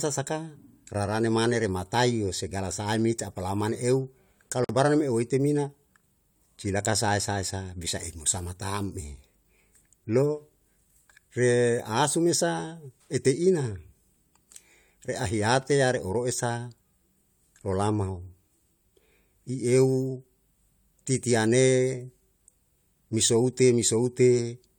sa saka rarane mane rematai o segala sahae mite apalau mane eu, kalu barang me oeitemina cilaka sahae esa esa bisa emusa mata'm'e lo re asu mesa eteina re ahiate ya reoro esa olamao i eu titiane mi soute mi soute.